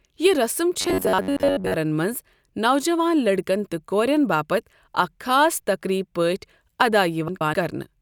یہِ رسٕم چھےٚ زِیٛادٕ تر گَرَن منٛز نوجوان لڑکن تہٕ کورِٮ۪ن باپتھ اکھ خاص تقریٖب پٲٹھۍ ادا یِوان کرنہٕ۔